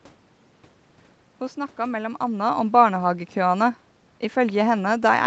Ho snakka mellom anna om barnehagekøane, i følgje henne dei